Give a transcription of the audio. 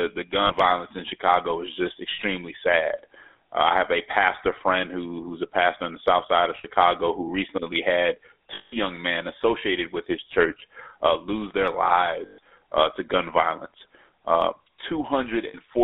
the the gun violence in Chicago is just extremely sad. Uh, I have a pastor friend who who's a pastor in the South Side of Chicago who recently had two young men associated with his church lose their lives to gun violence uh, 244